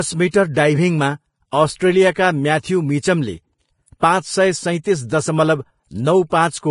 metre डाइभिङमा अस्ट्रेलियाका Matthew मिचमले पाँच सय सैँतिस दशमलव नौ पाँचको